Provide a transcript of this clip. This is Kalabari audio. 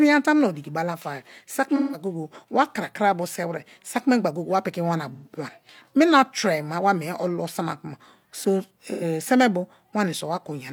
yana tamuno diki balafai, saki go-go-e wa krakra bo se were, saki memgba go-go-e wa piki wana bu kun-e mina tre-ma wa mie olo sama kuma se me bo wa kun